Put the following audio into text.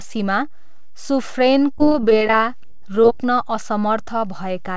एकासीमा सुफ्रेनको बेडा रोक्न असमर्थ भएका